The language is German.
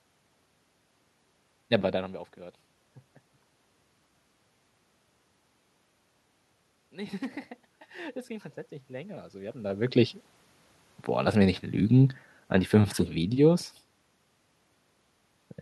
Ja, aber dann haben wir aufgehört. Das ging tatsächlich länger. Also wir hatten da wirklich, boah, lass mich nicht lügen, an die 15 Videos.